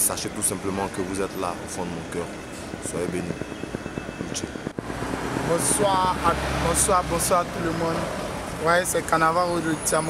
sachez tout simplement que vous êtes là au fond de mon cœur. Soyez bénis. Bonsoir, bonsoir, bonsoir tout le monde. Ouais, c'est carnaval de